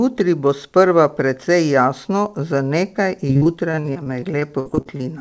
Jutri bo sprva precej jasno z nekaj jutranje megle po kotlinah.